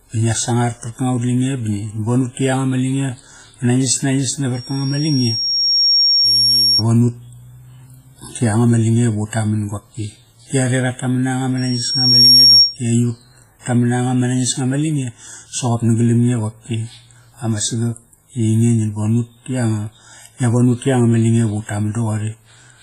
Ba nga sangar karkanga ut lange ba bgin bon ut ti yanga ma lange. Ba nangis nangis na qarkanga ma lange, di ainge ngia von utti yanga ma lange va utaman qopki. Ki are ra taman na anga ma nangis nga ma lange dopki aiyut ut taman na anga ma nangis nga ma lange, soqop nagalam nge qopki. Ama sagak i ainge ngin bon ut, ti yanga. Ngia von ut ti yanga ma lange vu taman doqori.